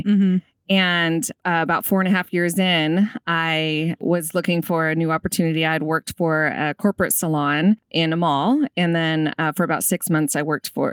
Mm-hmm. And uh, about four and a half years in, I was looking for a new opportunity. i had worked for a corporate salon in a mall. And then uh, for about six months, I worked for,